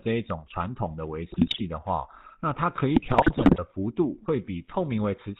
这一种传统的维持器的话，那它可以调整的幅度会比透明维持